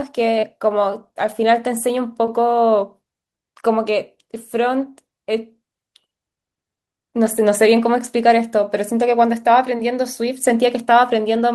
es que como al final te enseña un poco como que front, eh, no sé, no sé bien cómo explicar esto, pero siento que cuando estaba aprendiendo Swift sentía que estaba aprendiendo